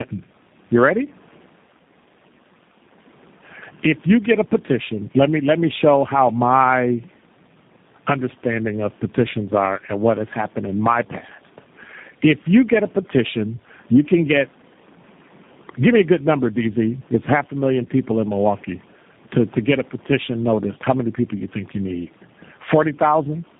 Benton. You ready? If you get a petition, let me let me show how my understanding of petitions are and what has happened in my past. If you get a petition, you can get give me a good number, DZ. It's half a million people in Milwaukee to, to get a petition noticed. How many people you think you need? 40,000?